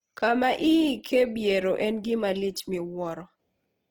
Kama iike biero en gima lich miwuoro.